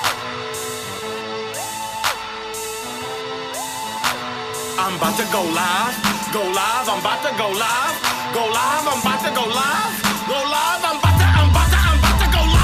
I'm about to go live, go live, I'm about to go live, go live, I'm about to go live.